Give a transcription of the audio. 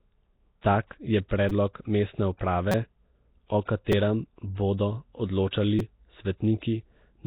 Tak je predlog mestne uprave, o katerem bodo odločali svetniki